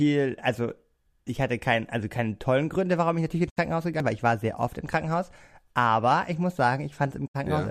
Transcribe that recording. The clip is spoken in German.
viel, also ich hatte keinen, also keine tollen Gründe, warum ich natürlich ins Krankenhaus gegangen bin, weil ich war sehr oft im Krankenhaus. Aber ich muss sagen, ich fand's im Krankenhaus ja.